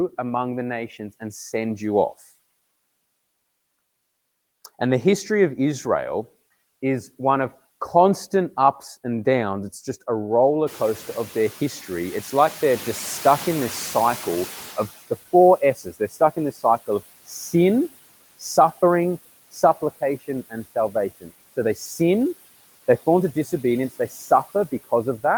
among the nations and send you off. And the history of Israel is one of constant ups and downs. It's just a roller coaster of their history. It's like they're just stuck in this cycle of the four S's. They're stuck in this cycle of sin, suffering, supplication, and salvation. So they sin, they fall into disobedience, they suffer because of